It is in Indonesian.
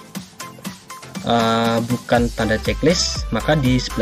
uh, bukan tanda checklist maka di sebelah